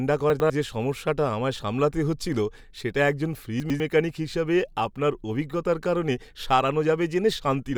করার যে সমস্যাটা আমায় সামলাতে হচ্ছিল, সেটা একজন ফ্রিজ মেকানিক হিসাবে আপনার অভিজ্ঞতার কারণে সারানো যাবে জেনে শান্তি